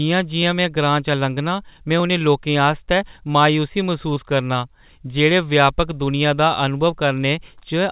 जिʼयां-जिʼयां में ग्रांऽ चा लंघनां, में उ'नें लोकें आस्तै मायूसी मसूस करना आं जेह्‌ड़े व्यापक दुनिया दा अनुभव करने च